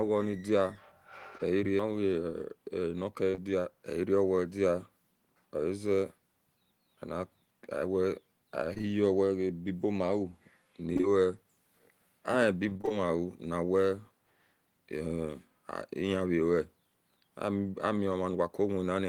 niga dia ehiro owedia oaze ahiyo wega abebamau miwe ahiebebube u nawe ihawe amioreuwa cowinani